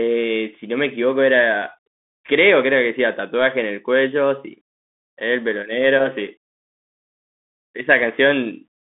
Eh, si no me equivoco era, creo, creo que decía tatuaje en el cuello, sí. El pelo negro, sí. Esa canción